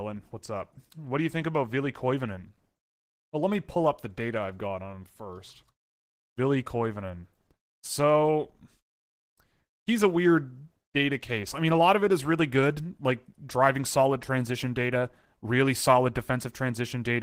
Dylan. What's up? What do you think about Ville Koivunen? Well, let me pull up the data I've got on him first. Ville Koivunen. So he's a weird data case. I mean, a lot of it is really good, like driving solid transition data, really solid defensive transition data.